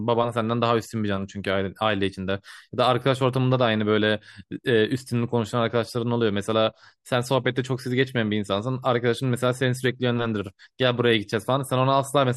Baban senden daha üstün bir canlı çünkü aile, aile içinde. Ya da arkadaş ortamında da aynı böyle e, üstünlük konuşan arkadaşların oluyor. Mesela sen sohbette çok sizi geçmeyen bir insansın. Arkadaşın mesela seni sürekli yönlendirir. Gel buraya gideceğiz falan. Sen ona asla